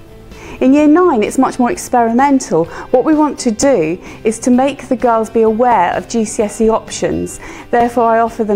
In year nine, it's much more experimental. What we want to do is to make the girls be aware of GCSE options. Therefore, I offer them